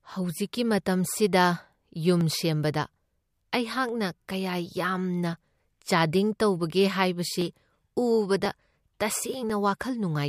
ꯍꯧꯖꯤꯛꯀꯤ ꯃꯇꯝꯁꯤꯗ ꯌꯨꯝ ꯁꯦꯝꯕꯗ ꯑꯩꯍꯥꯛꯅ ꯀꯌꯥ ꯌꯥꯝꯅ ꯆꯥꯗꯤꯡ ꯇꯧꯕꯒꯦ ꯍꯥꯏꯕꯁꯤ ꯎꯕꯗ ꯇꯁꯦꯡꯅ ꯋꯥꯈꯜ ꯅꯨꯡꯉꯥꯏꯇꯕ